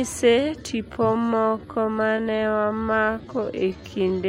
tipo moko mane wamako ekinde